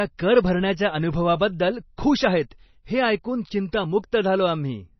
कर भरण्याच्या अनुभवाबद्दल खुश आहेत हे ऐकून चिंतामुक्त झालो आम्ही.